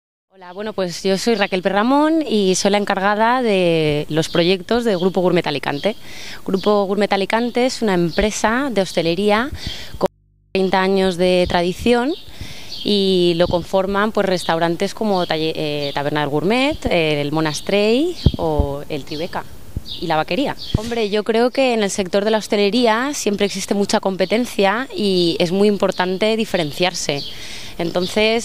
Hola, bueno, pues yo soy Raquel Perramón y soy la encargada de los proyectos del Grupo Gourmet Alicante. Grupo Gourmet Alicante es una empresa de hostelería con 30 años de tradición y lo conforman pues restaurantes como eh, Taberna del Gourmet, el Monastrey o el Tribeca y la vaquería. Hombre, yo creo que en el sector de la hostelería siempre existe mucha competencia y es muy importante diferenciarse. Entonces,